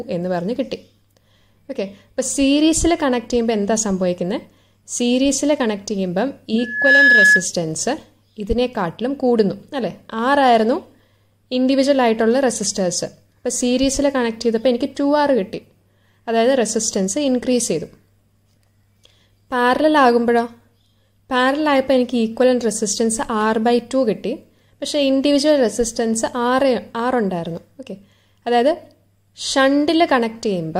എന്ന് പറഞ്ഞ് കിട്ടി ഓക്കെ അപ്പോൾ സീരീസിൽ കണക്ട് ചെയ്യുമ്പോൾ എന്താ സംഭവിക്കുന്നത് സീരീസിൽ കണക്ട് ചെയ്യുമ്പം ഈക്വലൻറ്റ് റെസിസ്റ്റൻസ് ഇതിനെക്കാട്ടിലും കൂടുന്നു അല്ലേ ആറായിരുന്നു ഇൻഡിവിജ്വൽ ആയിട്ടുള്ള റെസിസ്റ്റേഴ്സ് അപ്പോൾ സീരീസിൽ കണക്ട് ചെയ്തപ്പോൾ എനിക്ക് ടു ആർ കിട്ടി അതായത് റെസിസ്റ്റൻസ് ഇൻക്രീസ് ചെയ്തു പാരലൽ ആകുമ്പോഴോ പാരലൽ ആയപ്പോൾ എനിക്ക് equivalent resistance R by two കിട്ടി പക്ഷേ ഇൻഡിവിജ്വൽ റെസിസ്റ്റൻസ് ആറ് ആറുണ്ടായിരുന്നു ഓക്കെ അതായത് ഷണ്ടിൽ കണക്ട് ചെയ്യുമ്പം